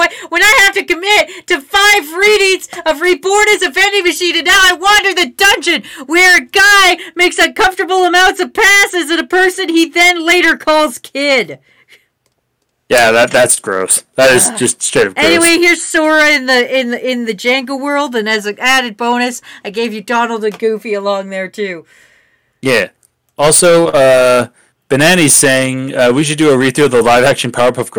when I have to commit to five readings of Reborn as a vending machine and now I wander the dungeon where a guy makes uncomfortable amounts of passes at a person he then later calls kid. Yeah, that that's gross. That is just straight up gross. Anyway, here's Sora in the in the, in the Jenga world, and as an added bonus, I gave you Donald and Goofy along there too. Yeah. Also, uh, Banani's saying uh, we should do a read of the live-action Powerpuff